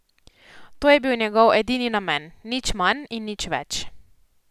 To je bil njegov edini namen, nič manj in nič več.